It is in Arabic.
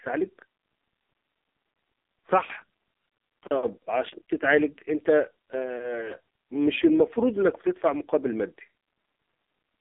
تتعالج صح؟ طب عشان تتعالج أنت آه مش المفروض إنك بتدفع مقابل مادي